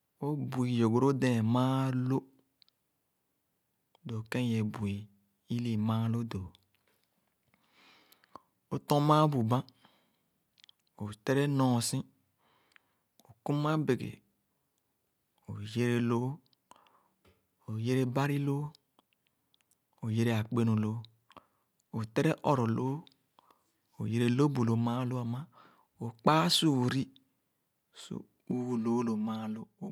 Õ-bu-i yogoro-dẽẽn maaló doo kẽn i-wẽẽ bu-i ilii maaló dõ. Õ-tɔ̃n mããn bu bãn, õ-tere nɔɔ si, kum abege, õ-yere loo. Õ-yere bari lõõ, o-yere akpe-nu lõõ, õ-tere ɔrɔ̃ loo, õ-yere lõh bu lo maaló ãmã, õ-kpaa suuri su ɔɔloo lo maaló.